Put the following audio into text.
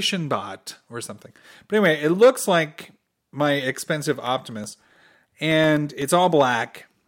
bot or something. But anyway, it looks like my expensive Optimus, and it's all black.